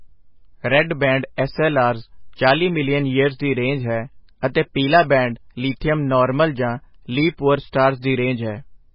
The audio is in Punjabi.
ਰੈੱਡ ਬੈਂਡ ਐੱਸਐੱਲਆਰਜ਼ ਚਾਲ੍ਹੀ ਮਿਲੀਅਨ ਯੀਅਰਜ਼ ਦੀ ਰੇਂਜ ਹੈ ਅਤੇ ਪੀਲਾ ਬੈਂਡ ਲੀਥੀਅਮ ਨਾਰਮਲ ਜਾਂ ਲੀ ਪੂਅਰ ਸਟਾਰਸ ਦੀ ਰੇਂਜ ਹੈ।